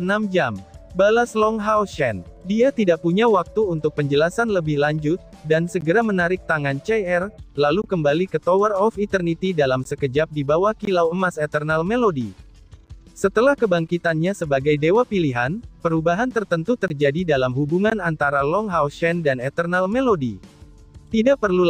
6 jam. Balas Long Hao Shen. Dia tidak punya waktu untuk penjelasan lebih lanjut, dan segera menarik tangan CR, lalu kembali ke Tower of Eternity dalam sekejap di bawah kilau emas Eternal Melody. Setelah kebangkitannya sebagai dewa pilihan, perubahan tertentu terjadi dalam hubungan antara Longhouse Shen dan Eternal Melody. Tidak perlu